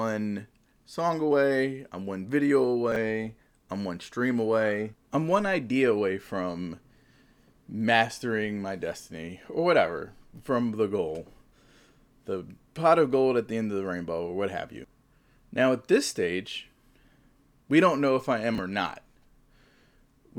one song away, I'm one video away, I'm one stream away, I'm one idea away from mastering my destiny or whatever, from the goal. The pot of gold at the end of the rainbow or what have you. Now, at this stage, we don't know if I am or not.